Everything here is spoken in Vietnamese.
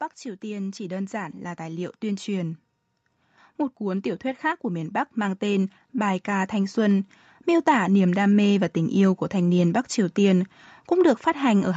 Bắc Triều Tiên chỉ đơn giản là tài liệu tuyên truyền. Một cuốn tiểu thuyết khác của miền Bắc mang tên Bài ca Thanh Xuân, miêu tả niềm đam mê và tình yêu của thanh niên Bắc Triều Tiên, cũng được phát hành ở